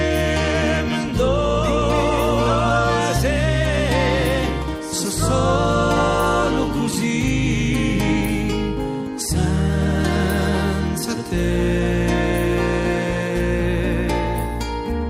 Temendo se solo così